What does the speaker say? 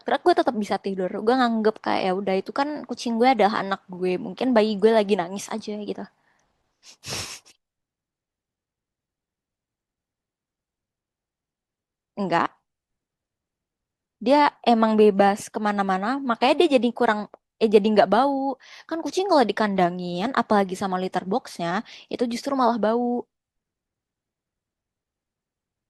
teriak-teriak gue tetap bisa tidur gue nganggep kayak ya udah itu kan kucing gue adalah anak gue mungkin bayi gue lagi nangis aja gitu enggak dia emang bebas kemana-mana makanya dia jadi kurang eh jadi nggak bau kan kucing kalau dikandangin apalagi sama litter boxnya itu justru malah bau